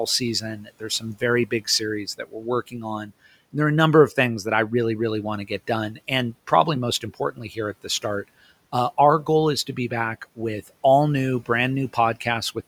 season. There's some very big series that we're working on. And there are a number of things that I really, really want to get done. And probably most importantly, here at the start, uh, our goal is to be back with all new, brand new podcasts with